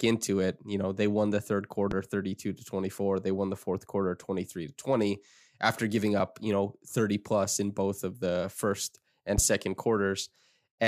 into it. You know, they won the third quarter 32 to 24. They won the fourth quarter 23 to 20 after giving up, you know, 30 plus in both of the first and second quarters.